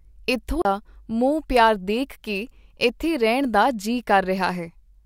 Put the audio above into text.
ਇੱਥੋਂ ਦਾ ਮੋਹ-ਪਿਆਰ ਦੇਖ ਕੇ ਇੱਥੇ ਰਹਿਣ ਨੂੰ ਜੀਅ ਕਰ ਰਿਹਾ ਹੈ.